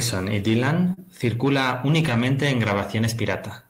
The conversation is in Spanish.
y Dylan circula únicamente en grabaciones pirata,